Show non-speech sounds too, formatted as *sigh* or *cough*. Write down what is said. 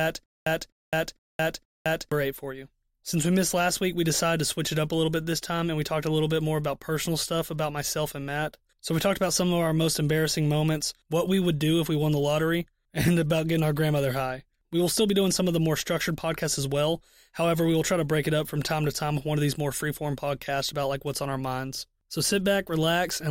that, number eight for you. Since we missed last week, we decided to switch it up a little bit this time, and we talked a little bit more about personal stuff about myself and Matt. So we talked about some of our most embarrassing moments, what we would do if we won the lottery, *laughs* and about getting our grandmother high. We will still be doing some of the more structured podcasts as well. However, we will try to break it up from time to time with one of these more freeform podcasts about like what's on our minds. So sit back, relax, and